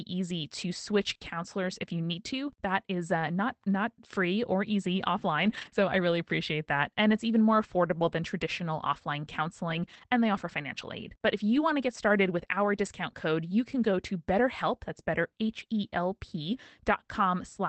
easy to switch counselors if you need to. That is uh, not not free or easy offline, so I really appreciate that. And it's even more affordable than traditional offline counseling, and they offer financial aid. But if you want to get started with our discount code, you can go to BetterHelp. That's better H E L P dot com slash